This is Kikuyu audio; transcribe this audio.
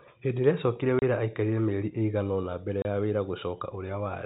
Hĩndĩ ĩrĩa acokire wĩra aikarire mĩeri ĩiganona mbele ya wĩra gũcoka ũrĩa warĩ.